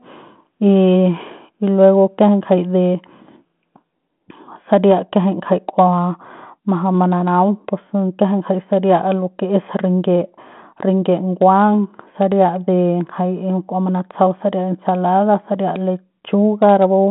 y luego kiajai ngjai de saria kiajai ngjai kua majaung mananaung pus kiajai de saria a lo ke es rengie rengie nguang saria de ngjai kua manatsjau saria ensalada saria lechuga rapu